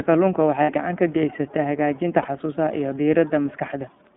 kalluunka waxay gacan ka geysataa hagaajinta xusuusta iyo diiradda maskaxda.